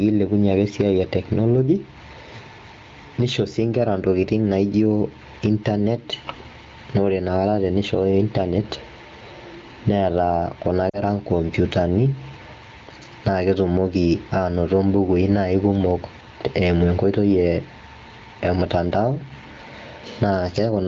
peilepunye ake esiai e technology, neisho sii inkera ntokitin naijo internet naa ore inakata teneishooyo internet neeta kuna kera nkomputani, naa ketumoki aanoto imbukui naa ekumok eimu inkoitei emitandao, naa kekau